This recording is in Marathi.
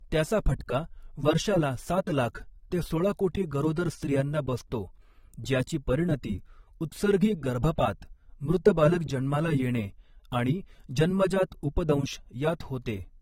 त्याचा फटका वर्षाला सात लाख ते सोळा कोटी गरोदर स्त्रियांना बसतो, ज्याची परिणती उत्सर्गी गर्भपात, मृत बालक जन्माला येणे आणि जन्मजात उपदंश यात होते.